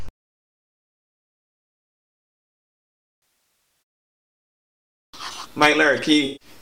Mike Larry, can you